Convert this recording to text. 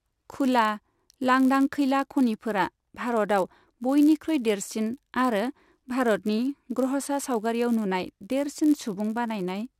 खुला लांदां खैला खनिफोरा भारतआव बयनिख्रुइ देरसिन आरो भारतनि ग्रह'सा सावगारियाव नुनाय देरसिन सुबुं बानायनाय